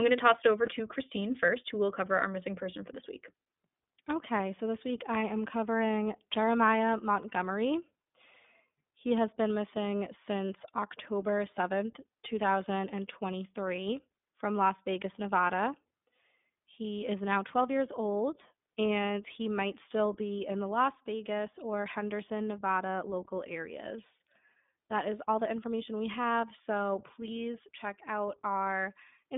going to toss it over to Christine first, who will cover our missing person for this week. Okay, so this week I am covering Jeremiah Montgomery. He has been missing since October 7th, 2023, from Las Vegas, Nevada. He is now 12 years old and he might still be in the Las Vegas or Henderson, Nevada local areas that is all the information we have. So please check out our